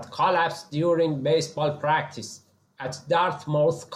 collapsed during baseball practice at Dartmouth